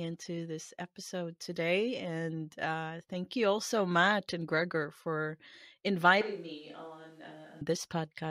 into this episode today. And uh, thank you also, Matt and Gregor, for inviting me on, uh, on this podcast